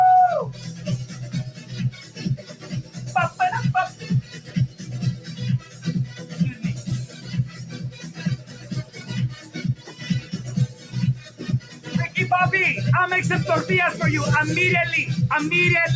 I'll make some tortillas for you immediately.